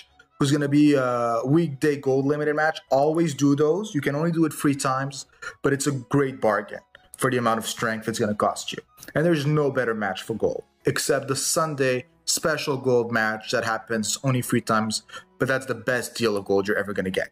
who's going to be a weekday gold limited match, always do those. You can only do it three times, but it's a great bargain for the amount of strength it's going to cost you. And there's no better match for gold except the Sunday special gold match that happens only three times, but that's the best deal of gold you're ever going to get.